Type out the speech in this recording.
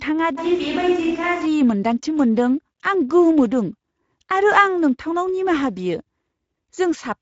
नोंथाङा दि बे बायदि गाज्रि मोन्दांथि मोनदों आं गोमोदों आरो आं नोंथांनाव निमाहा बियो। जों